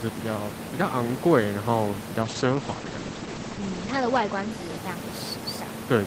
是比较比较昂贵，然后比较奢华的感觉。嗯，它。的外观其实也非常的时尚，对